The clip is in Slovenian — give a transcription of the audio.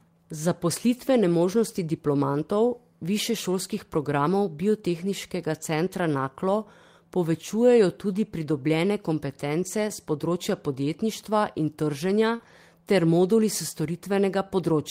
Zaposlitvene možnosti diplomantov višješolskih programov Biotehniškega centra Naklo povečujejo tudi pridobljene kompetence s področja podjetništva in trženja ter moduli s storitvenega področja.